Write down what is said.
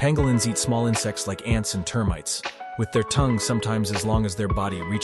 Pangolins eat small insects like ants and termites, with their tongue sometimes as long as their body reaching